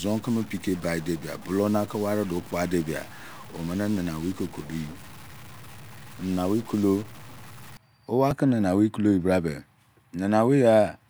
ezon keme buloma ke owari duo pua debia omene nanu owei kekuleyi nana owei kulo owake nena owei brabe naneowei ya